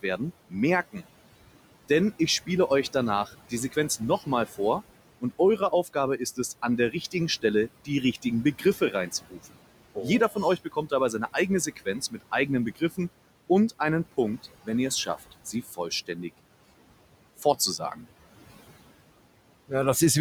werden, merken. Denn ich spiele euch danach die Sequenz nochmal vor und eure Aufgabe ist es, an der richtigen Stelle die richtigen Begriffe reinzurufen. Oh. Jeder von euch bekommt dabei seine eigene Sequenz mit eigenen Begriffen und einen Punkt, wenn ihr es schafft, sie vollständig vorzusagen. Ja, das ist